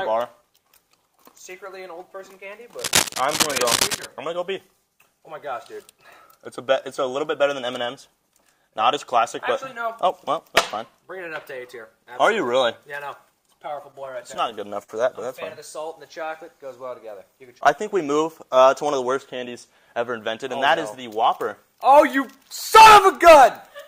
like bar. Secretly an old person candy, but I'm gonna go. I'm gonna go B. Oh my gosh, dude. It's a bet. It's a little bit better than M and M's. Not as classic, but actually no. Oh well, that's fine. Bringing it up to A tier. Absolutely. Are you really? Yeah, no powerful boy right it's there. It's not good enough for that, but I'm that's a fan fine. of the salt and the chocolate goes well together. I think we move uh, to one of the worst candies ever invented, and oh, that no. is the Whopper. Oh, you son of a gun!